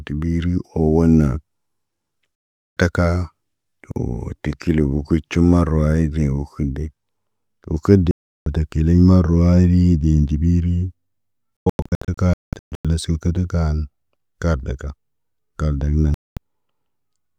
ti giri owona. Kataka, tə oo tə kili wukucu marawaay de ufu de. Wukude de tə kileɲ marawaay yini ndiɓiru. Wo kataka tə ɟalis kə də kaan, kaar daka kar dan nan.